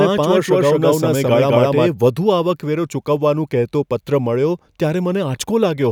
પાંચ વર્ષ અગાઉના સમયગાળા માટે વધુ આવકવેરો ચૂકવવાનું કહેતો પત્ર મળ્યો, ત્યારે મને આંચકો લાગ્યો